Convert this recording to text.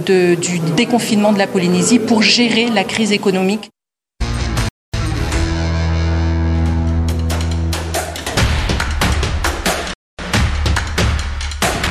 du déconfinement de la Polynésie pour gérer la crise économique